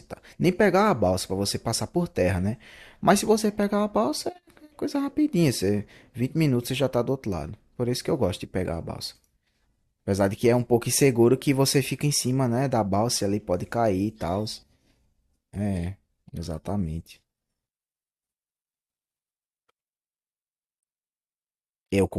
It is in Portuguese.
e tal. Nem pegar a balsa pra você passar por terra, né? Mas se você pegar a balsa, é coisa rapidinha, você 20 minutos você já tá do outro lado. Por isso que eu gosto de pegar a balsa. Apesar de que é um pouco inseguro que você fica em cima, né, da balsa e ali pode cair e tal. É, exatamente. Eu